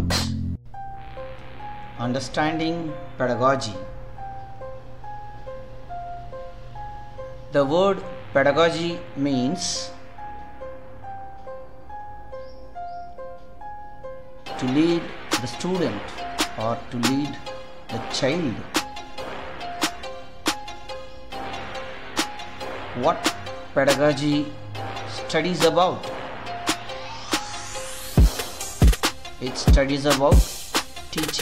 Understanding Pedagogy The word pedagogy means to lead the student or to lead the child. What pedagogy Studies about. It studies about teaching